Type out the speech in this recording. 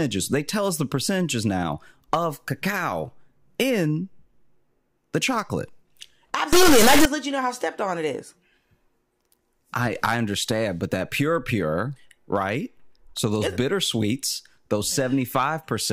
They tell us the percentages now of cacao in the chocolate. Absolutely. And that just lets you know how stepped on it is. I, I understand, but that pure, pure, right? So, those bittersweets those 75%,